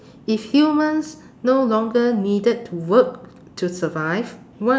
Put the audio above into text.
if humans no longer needed to work to survive what